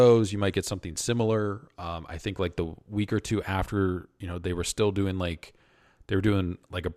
those. You might get something similar. Um, I think like the week or two after, you know, they were still doing like they were doing like a